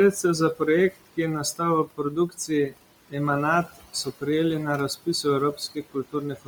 sredstev za projekt, ki je nastal v produkciji Emanat, so prejeli na razpisu Evropske kulturne